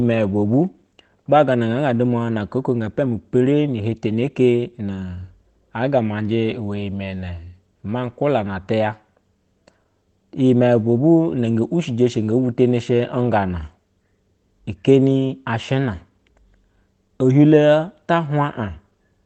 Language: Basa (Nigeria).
yimeye bobu maa gana na nga ga demza na celeo na gapa muba ni tha tana kenf anga ma njɛ ime iyimene maku kamar tiya, iyimeye negebu leni te nge ushe she ngana kemi ashuna ehie ta hia ag